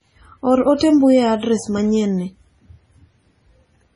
Or ote mbui e adres manyien ni.